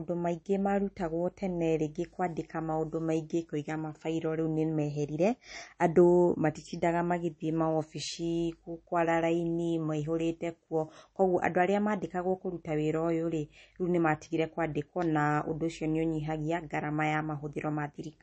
maingĩ marutagwo tene rĩngĩ kwandĩka maũndu maingĩ, kũiga mabairo, rĩu nĩ meeherire. Andũ matitindaga magĩthiĩ maobisi kũara raini, maihũrĩte kuo .Kwoguo andũ arĩa maandĩkagwo kũruta wĩra ũyũ rĩ, rĩu nĩ matigire kũandikwo na ũndũ ũcio nĩ ũnyihagia ngarama ya mahũthĩro ma thirikari.